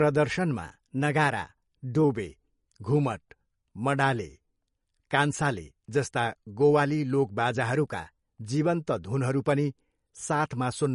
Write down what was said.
प्रदर्शनमा नगारा, डोबे, घुमट, मडाले, कान्साले जस्ता गोवाली लोकबाजाहरूका जीवन्त धुनहरू पनि साथमा